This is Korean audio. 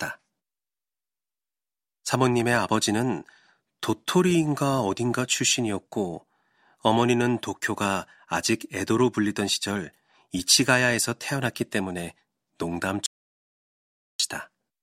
사모님의 아버지는 도토리인가 어딘가 출신이었고 어머니는 도쿄가 아직 에도로 불리던 시절 이치가야에서 태어났기 때문에 농담조로 것이다.